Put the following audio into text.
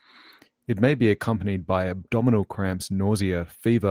It may be accompanied by abdominal cramps, nausea, fever,